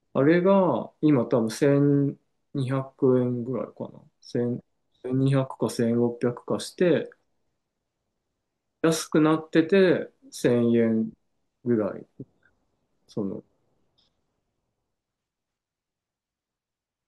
あれが、今多分1200円ぐらいかな。1 0 0 2 0 0か1600かして、安くなってて1000円ぐらい。その、